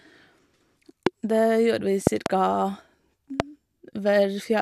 Det gjør vi cirka hver fjerde